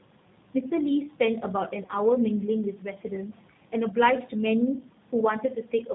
Mister Lee spent about an hour mingling with residents and obliged many who wanted to take a